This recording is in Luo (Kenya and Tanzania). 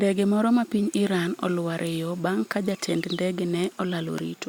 Ndege moro ma piny Iran olwar e yo bang' ka jatend ndege ne olalo rito